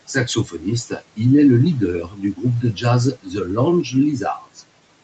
Saxophoniste, il est le leader du groupe de jazz The Lounge Lizards.